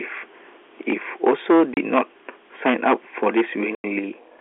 if also did not sign up for this willingly